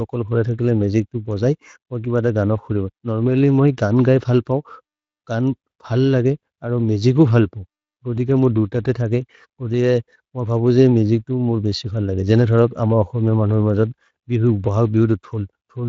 होदय थ किम्ति मिजिक् तु बजयु, मोइ किपात गान होदय थ। नोर्मल्ल्य् मोइ गान् गायु फल्पओ, गान् फल् लगयु अरु मिजिक् तु फल्पओ। ओदिगे मोइ दुत ते थके, ओदिगे मोइ भबो जे मिजिक् तु मोर् बेसि फल् लगयु। जने धरक् अम अखोर्मे मन्होर् मजद् बहग् बेऔतिफुल्, फल्